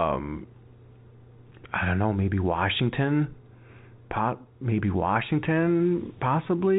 um, I don't know, maybe Washington maybe Washington, possibly.